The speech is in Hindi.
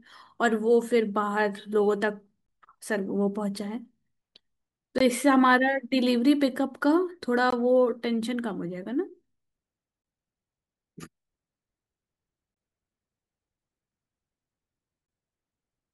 और वो फिर बाहर लोगों तक सर वो पहुंचाएं तो इससे हमारा डिलीवरी पिकअप का थोड़ा वो टेंशन कम हो जाएगा ना